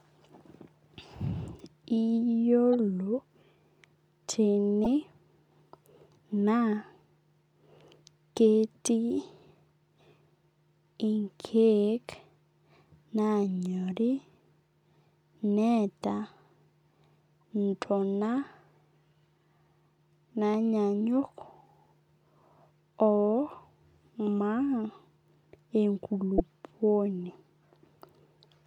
Iyiolo tene naa ketii inkeek nanyorii neeta intona naanyanyuk oo nkulupouoni.